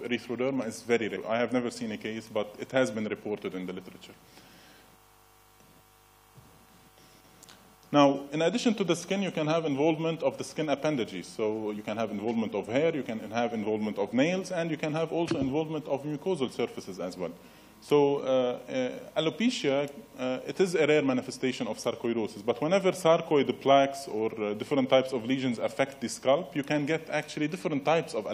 erythroderma is very rare. I have never seen a case, but it has been reported in the literature. Now, in addition to the skin, you can have involvement of the skin appendages. So you can have involvement of hair, you can have involvement of nails, and you can have also involvement of mucosal surfaces as well. So uh, uh, alopecia, uh, it is a rare manifestation of sarcoidosis, but whenever sarcoid plaques or uh, different types of lesions affect the scalp, you can get actually different types of